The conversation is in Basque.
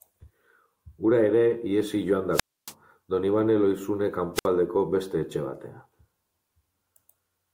Hura ere ihesi joandakoa, Donibane Lohizune kanpoaldeko beste etxe batean...